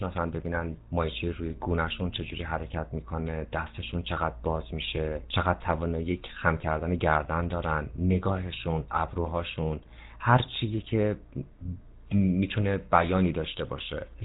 بشناسن ببینن مایچه روی گونهشون چجوری حرکت میکنه دستشون چقدر باز میشه چقدر توانایی خم کردن گردن دارن نگاهشون ابروهاشون هر چیزی که میتونه بیانی داشته باشه